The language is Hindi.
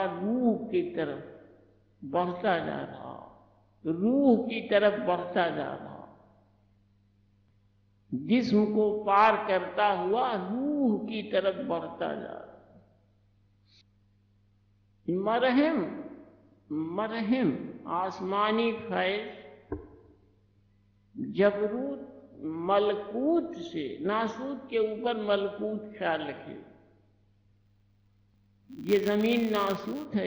रूह की तरफ बढ़ता जा रहा हो रूह की तरफ बढ़ता जा रहा हो जिस्म को पार करता हुआ रूह की तरफ बढ़ता जा मरहम मरहम आसमानी फैज जबरूत मलकूत से नासूत के ऊपर मलकूत ख्याल रखे ये जमीन नासूत है